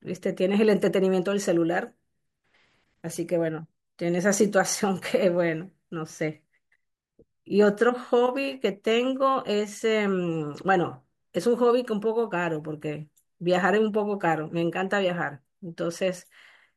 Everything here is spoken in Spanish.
viste, tienes el entretenimiento del celular. Así que bueno, tiene esa situación que bueno, no sé. Y otro hobby que tengo es, em, bueno, es un hobby que un poco caro porque viajar es un poco caro. Me encanta viajar. Entonces